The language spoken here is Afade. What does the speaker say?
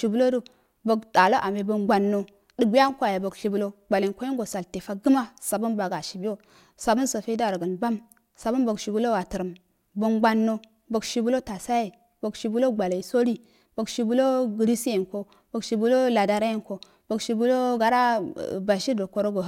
bogdala a menmbanno dugueyanko yahe bogshii bulo gwalenko yengosalte yo tagama sabunbaga shibiyo sabuso feidaroga nulmbam sabun bogshibulo watarram bogmbanmna bogshibulo tasarye bogshibulo gwalo sodir bangshibulo glasa yano bogshibulo ladrayenko bogsh ubnlo gara e bashit roko rogohagol